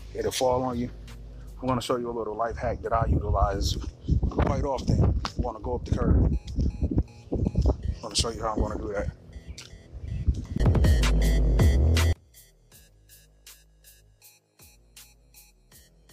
it'll fall on you. I'm gonna show you a little life hack that I utilize quite often. I wanna go up the curb. I'm gonna show you how I'm gonna do that.